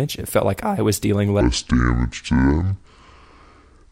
It felt like I was dealing less damage to them,